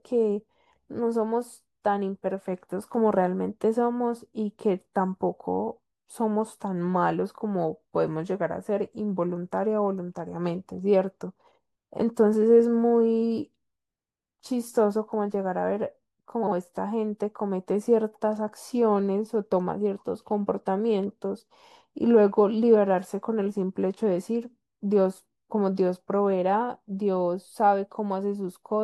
que no somos tan imperfectos como realmente somos y que tampoco somos tan malos como podemos llegar a ser involuntaria o voluntariamente, ¿cierto? Entonces es muy chistoso como el llegar a ver cómo esta gente comete ciertas acciones o toma ciertos comportamientos y luego liberarse con el simple hecho de decir, Dios, como Dios proveerá, Dios sabe cómo hace sus